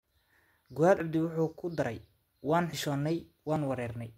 Guhad Cabdi wuxuu ku daray: "Waan xishoodnay, waan wareernay.